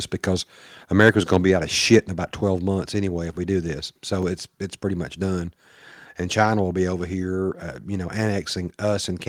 because America's going to be out of shit in about 12 months anyway if we do this. So it's it's pretty much done. And China will be over here, uh, you know, annexing us and